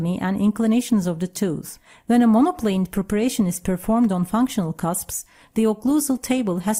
and inclinations of the tooth. When a monoplane preparation is performed on functional cusps, the occlusal table has